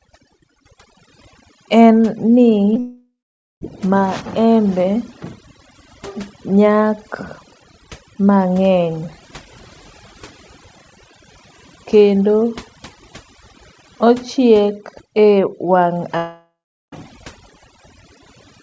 en ni maembe nyak mang'eny kendo ochiek e wang'